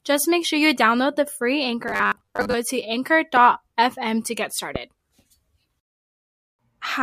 Just make sure you download the free Anchor app or go to anchor.fm to get started.